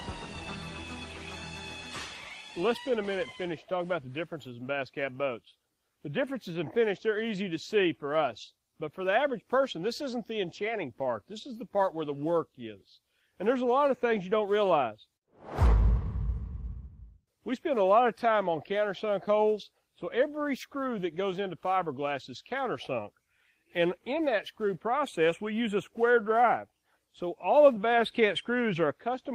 let's spend a minute and finish talking about the differences in bass cat boats. The differences in finish, they're easy to see for us. But for the average person, this isn't the enchanting part. This is the part where the work is. And there's a lot of things you don't realize. We spend a lot of time on countersunk holes, so every screw that goes into fiberglass is countersunk. And in that screw process, we use a square drive. So all of the Basscat screws are a custom